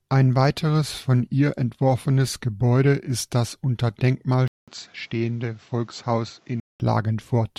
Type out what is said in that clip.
Ein weiteres von ihr entworfenes Gebäude ist das unter Denkmalschutz stehende Volkshaus in Klagenfurt.